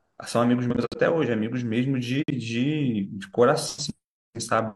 são amigos meus até hoje, amigos mesmo de, de, de coração, sabe?